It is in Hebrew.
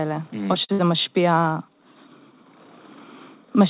האלה, mm. hmm או שזה משפיע